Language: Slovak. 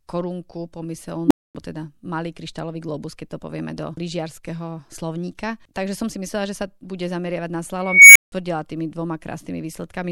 korunku pomyselnú, alebo teda malý kryštálový globus, keď to povieme do lyžiarského slovníka. Takže som si myslela, že sa bude zameriavať na slalom, potvrdila tými dvoma krásnymi výsledkami